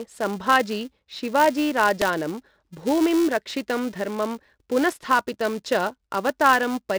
सम्भाजी, शिवाजीराजानं भूमिं रक्षितं धर्मं पुनःस्थापितं च अवतारं